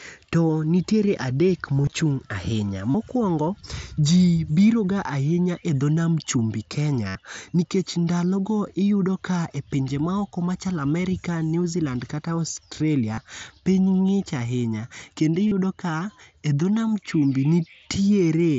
to nitiere adek mochung' ahinya, mokongo ji biro ga ahinya e tho nam chubi kenya, nikech ndalo go iyudo ka e pinje maoko machalo Aerika ,Newzealand kata Australia piny ng'ich ahinya kendo iyudo ka piny ng'ich ahinya kendo iyudo ka tho na